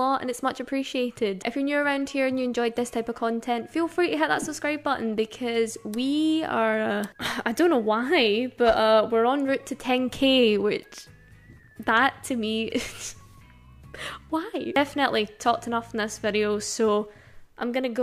lot and it's much appreciated. If you're new around here and you enjoyed this type of content, feel free to hit that subscribe button because we are, uh, I don't know why, but uh, we're on route to 10k, which that to me is... why? Definitely talked enough in this video, so I'm gonna